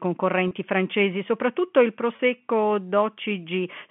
concorrenti francesi, soprattutto il Prosecco d'OCG sta